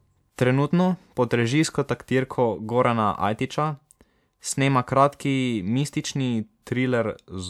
Trenutno pod režijsko taktirko Gorana Ajtiča snema kratki mistični triler